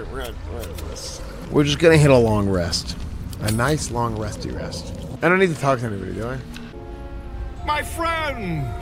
we're gonna, we're gonna this. We're just gonna hit a long rest. A nice long resty rest. I don't need to talk to anybody, do I? My friend!